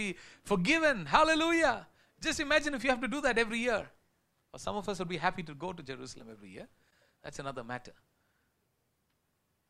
be forgiven. Hallelujah. Just imagine if you have to do that every year. Or some of us would be happy to go to Jerusalem every year. That's another matter.